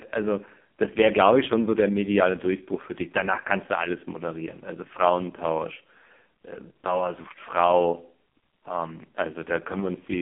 also das wäre, glaube ich, schon so der mediale Durchbruch für dich. Danach kannst du alles moderieren. Also Frauentausch, äh, Bauer sucht Frau. Ähm, also da können wir uns die,